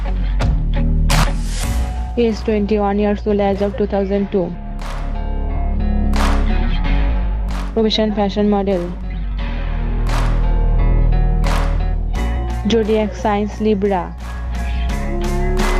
Age 21 years old as of 2002. Profession fashion model zodiac साइंस Libra